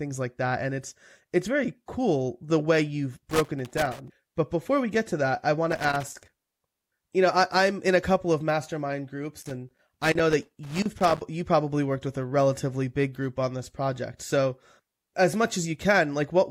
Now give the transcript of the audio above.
things like that. And it's it's very cool the way you've broken it down. But before we get to that, I want to ask, you know, I, I'm in a couple of mastermind groups and I know that you've probably you probably worked with a relatively big group on this project. So as much as you can, like what